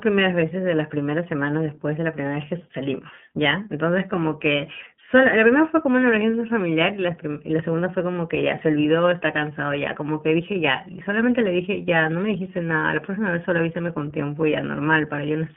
primeras veces de las primeras semanas después de la primera vez que salimos, ¿ya? Entonces como que solo, la primera fue como una emergencia familiar y la, y la segunda fue como que ya se olvidó, está cansado ya, como que dije ya, y solamente le dije ya, no me dijiste nada, la próxima vez solo avísame con tiempo ya normal para yo no estar